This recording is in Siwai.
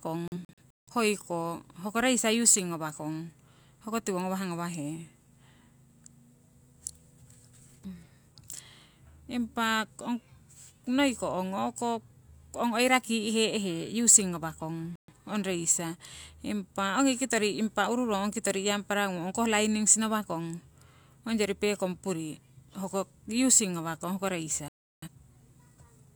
hoiko hoko reisa using ngawakong, hoko tiwo ngawah ngawahe. impa ong noi ko ong o'ko ong oira kii`hee'he using ngawakong ong reisa. Impa ongi kitori impa ururong iyampara ngung ong koh linings nawakong ongyori pekong puri hoko using ngawakong hoko reisa.